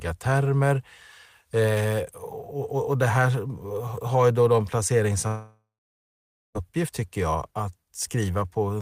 termer eh, och, och, och det här har ju då de placeringsansvariga uppgift, tycker jag, att skriva på en